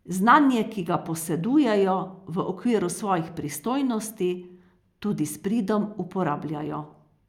Znanje, ki ga posedujejo, v okviru svojih pristojnosti tudi s pridom uporabljajo.